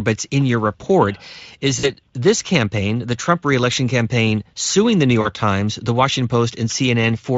it's in your report, is that this campaign, the Trump reelection campaign, suing the New York Times, the Washington Post, and CNN for